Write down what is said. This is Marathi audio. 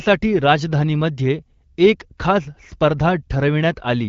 त्यासाठी राजधानीमध्ये एक खास स्पर्धा ठरविण्यात आली.